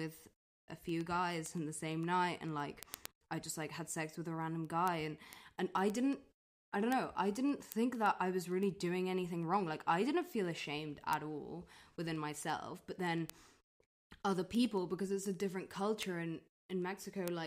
with a few guys in the same night and like I just like had sex with a random guy and and I didn't I don't know I didn't think that I was really doing anything wrong like I didn't feel ashamed at all within myself but then other people because it's a different culture in in Mexico like